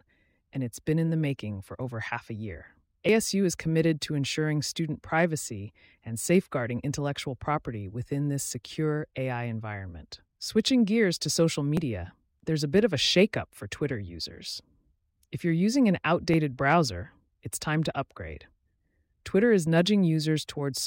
and it's been in the making for over half a year. ASU is committed to ensuring student privacy and safeguarding intellectual property within this secure AI environment. Switching gears to social media, there's a bit of a shakeup for Twitter users. If you're using an outdated browser, it's time to upgrade. Twitter is nudging users towards